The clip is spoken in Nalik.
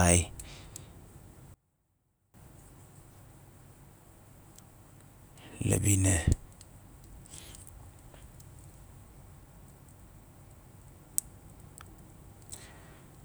la bina